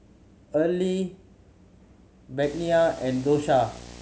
Earle Bettina and Dosha